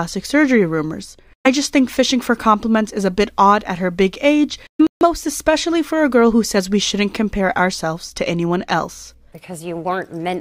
plastic surgery rumors. I just think fishing for compliments is a bit odd at her big age, most especially for a girl who says we shouldn't compare ourselves to anyone else because you weren't meant